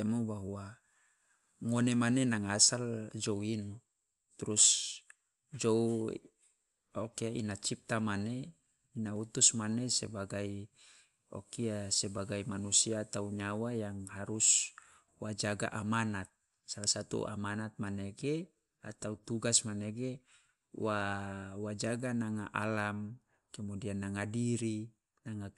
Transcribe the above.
temo bahwa ngone mane nanga asal jou ino, trus jou o kia ina cipta mane na utus mane sebagai o kia sebagai manusia atau nyawa yang harus wa jaga amanah, salah satu amanah manege atau tugas manege wa wa jaga nanga alam, kemudian nanga diri,